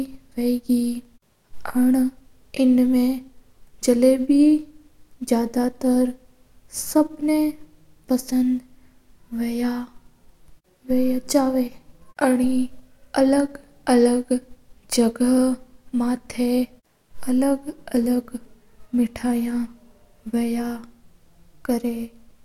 एना मा जलेबी ज्यादा तर सब ना पसंद वया करा। अलग-अलग जगा माता अलग-अलग मिठाई पसंद करा।